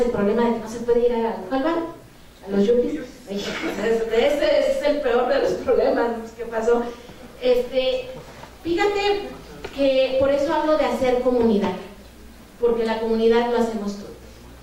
el problema de que no se puede ir a alvar, a los yuppies ese este es el peor de los problemas que pasó. Este, fíjate que por eso hablo de hacer comunidad, porque la comunidad lo hacemos todos.